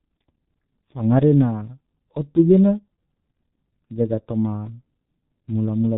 fangare na otu gena jaga toma mula-mula